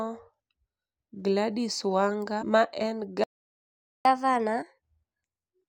Gladys Wanga ma en gavana